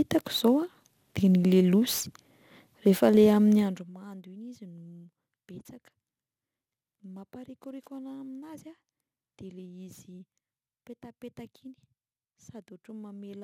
hitako zao a de ny lelosy, rehefa le amin'ny andro mando iny izy no betsaka, ny mampaharikoriko anahy amin'azy a de le izy mipetapetaka iny, sady ohatry ny mamela